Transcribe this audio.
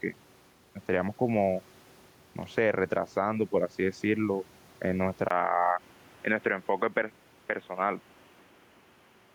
nos estaríamos como, no sé, retrasando, por así decirlo, en nuestra, en nuestro enfoque per- personal.